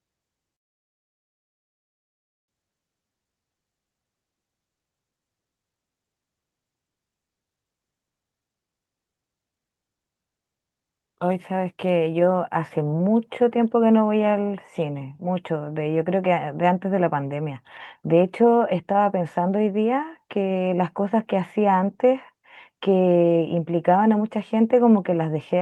Hoy sabes que yo hace mucho tiempo que no voy al cine, mucho, de, yo creo que a- de antes de la pandemia. De hecho, estaba pensando hoy día que las cosas que hacía antes, que implicaban a mucha gente, como que las dejé de